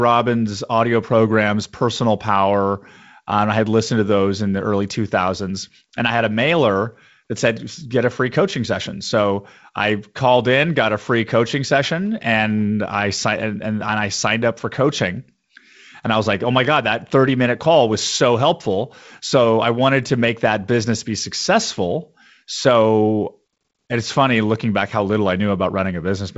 Robbins audio programs, Personal Power, and I had listened to those in the early 2000s. And I had a mailer that said, get a free coaching session. So I called in, got a free coaching session, and I, and, and, and I signed up for coaching. And I was like, oh my God, that 30 minute call was so helpful. So I wanted to make that business be successful. So and it's funny looking back how little I knew about running a business